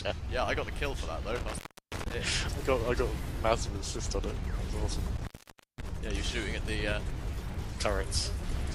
death. Yeah, I got the kill for that though. to hit. I got I got massive assist on it. That was awesome. Yeah, you're shooting at the uh... turrets.